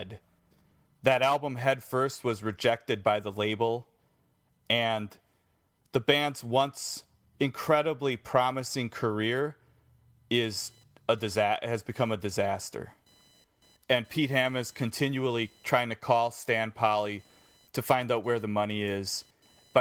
That album, Head First, was rejected by the label, and the band's once incredibly promising career is a disaster has become a disaster. And Pete Ham is continually trying to call Stan Polley to find out where the money is. By